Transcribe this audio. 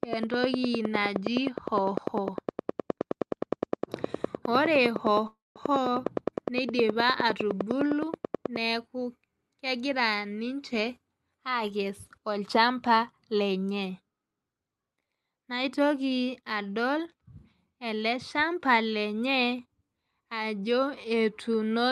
etoki naaji hoho ore hoho nidipa atubulu neaku kegira ninche aaikes olchamba lenye naitoki adol ele shamba lenye ajo etuunoki